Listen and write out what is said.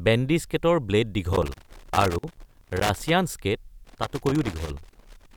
Bandy স্কেটৰ blade দীঘল, আৰু "ৰাছিয়ান স্কেট" তাতকৈও দীঘল।